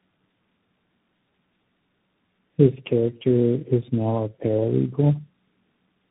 His character is now a paralegal.